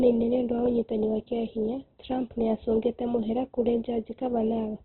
thina-ini niũndũ wa ũnyitani wa kiahinya Trump niacungite mũhera kũri Jaji Kavanaugh